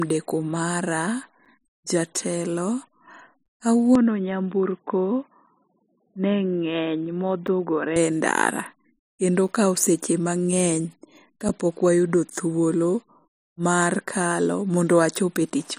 deko mara, Jatelo. Kawuono nyamburko ne ng'eny modhugore e ndara. Kendo okawo seche mang'eny kapok wayudo thuolo mar kalo mondo achop e tich